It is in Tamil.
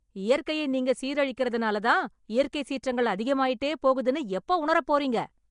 இயற்கையை நீங்க சீரழிக்கறதனால்தான், இயற்கைச் சீற்றங்கள் அதிகமாயிட்டே போகுதுன்னு எப்போ உணரப் போறீங்க...